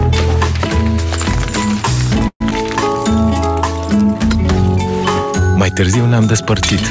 Mai târziu ne-am despărțit